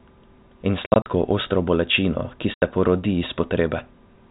In sladko, ostro bolečino, ki se porodi iz potrebe.